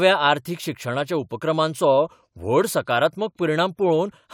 अर्थीक शिक्षणाच्या उपक्रमांचो व्हड सकारात्मक परिणाम पळोवन